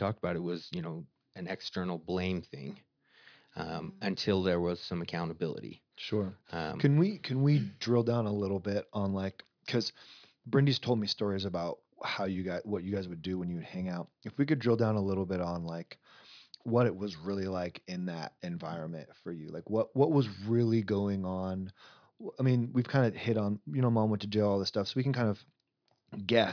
talked about, it was you know an external blame thing um, until there was some accountability. Sure. Um, can we can we drill down a little bit on like because Brindy's told me stories about how you got what you guys would do when you would hang out. If we could drill down a little bit on like what it was really like in that environment for you, like what what was really going on. I mean, we've kind of hit on you know mom went to jail, all this stuff, so we can kind of guess,